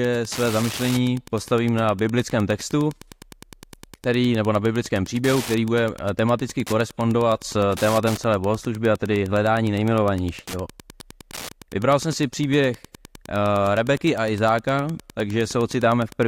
že své zamyšlení postavím na biblickém textu, který, nebo na biblickém příběhu, který bude eh, tematicky korespondovat s eh, tématem celé bohoslužby, a tedy hledání nejmilovanějšího. Vybral jsem si příběh eh, Rebeky a Izáka, takže se ocitáme v